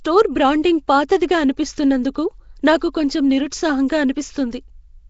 Store branding పాతదిగా అనిపిస్తున్నందుకు నాకు కొంచెం నిరుత్సాహంగా అనిపిస్తుంది.